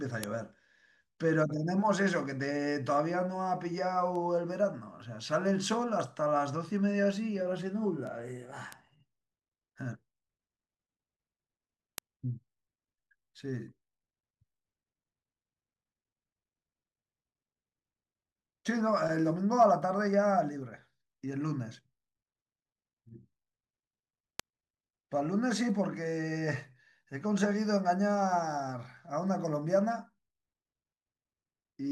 empieza a llover. Pero tenemos eso, que te- todavía no ha pillado el verano. O sea, sale el sol hasta las doce y media así y ahora se nubla. y, ah. ah, mm, Sí, Sí, no, el domingo a la tarde ya libre. Y el lunes. Para el lunes sí, porque he conseguido engañar a una colombiana